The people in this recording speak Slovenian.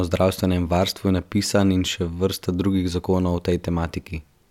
o zdravstvenem varstvu je napisan in še vrsta drugih zakonov o tej tematiki.